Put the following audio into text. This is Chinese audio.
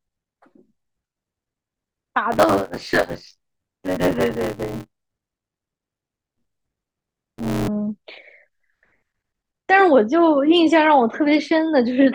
打斗是，对对对对对，嗯。但是我就印象让我特别深的就是